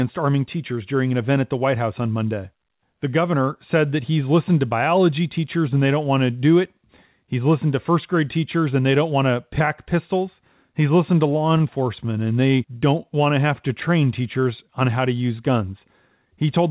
against arming teachers during an event at the White House on Monday. The governor said that he's listened to biology teachers and they don't want to do it. He's listened to first grade teachers and they don't want to pack pistols. He's listened to law enforcement and they don't want to have to train teachers on how to use guns. He told